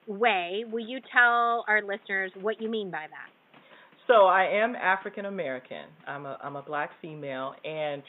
way. Will you tell our listeners what you mean by that? So I am African American. I'm a I'm a black female and